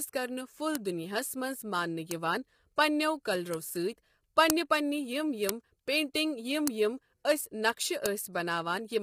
کرنہٕ فل دُنیاہَس منٛز مانٛنہٕ یوان پنٛنٮ۪و کلرو سۭتۍ پنٛنہ پنٛنہ یم یم پینٹنٛگ یم یم أسۍ نَقشہٕ ٲسۍ بناوان یمن